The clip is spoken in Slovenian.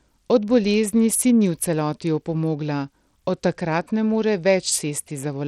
Od bolezni si ni v celoti opomogla, od takrat ne more več sesti za